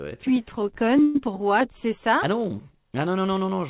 Puis trop conne pour what c'est ça Ah non ah non, non, non, non, non,